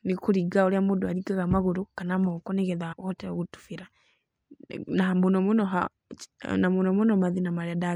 nĩ kũringa ũrĩa mũndũ aringaga magũrũ kana moko nĩ getha ũhote gũtubĩra. Na mũno mũno, na mũno mũno mathĩna marĩa